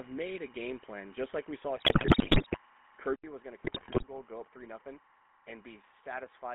made a game plan just like we saw at Kentucky. Kirby was going to kick a field goal, go up three nothing, and be satisfied